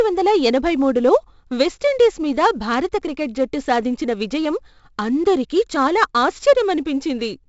వందల ఎనభై మూడులో వెస్టిండీస్ మీద భారత క్రికెట్ జట్టు సాధించిన విజయం అందరికీ చాలా ఆశ్చర్యమనిపించింది!